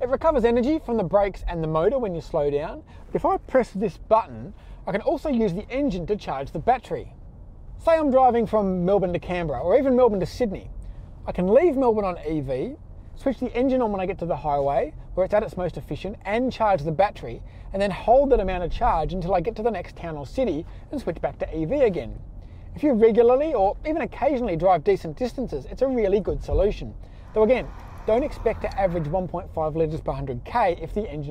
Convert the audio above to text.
It recovers energy from the brakes and the motor when you slow down, if I press this button, I can also use the engine to charge the battery. Say I'm driving from Melbourne to Canberra, or even Melbourne to Sydney. I can leave Melbourne on EV, switch the engine on when I get to the highway, where it's at its most efficient, and charge the battery, and then hold that amount of charge until I get to the next town or city and switch back to EV again. If you regularly or even occasionally drive decent distances, it's a really good solution. Though again, don't expect to average 1.5 litres per 100k if the engine